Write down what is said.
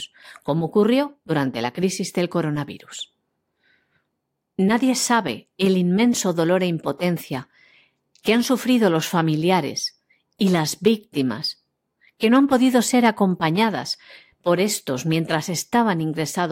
como ocurrió durante la crisis del coronavirus. Nadie sabe el inmenso dolor e impotencia que han sufrido los familiares y las víctimas, que no han podido ser acompañadas por estos mientras estaban ingresados